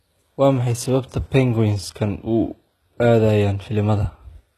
Waa maxay sababta penguins-kan u aadayaan filimada?